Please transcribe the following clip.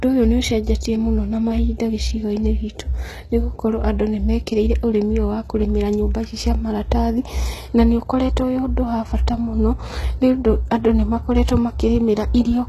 ũyũ nĩ ũcenjetie mũno na mahinda gĩcigo-inĩ gitũ. Nĩ gũkorwo andũ nĩ mekĩrĩire ũrĩmi ũyũ wa kũrĩmĩra nyũmba ici cia maratathi,. Na nĩ ũkoretwo wĩ ũndũ wa bata mũno, nĩ ũndũ andũ nĩ makoretwo makĩrĩmĩra irio